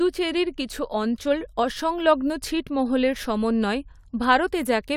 পুদুচেরির কিছু অঞ্চল অসংলগ্ন ছিটমহলের সমন্বয়, ভারতে যাকে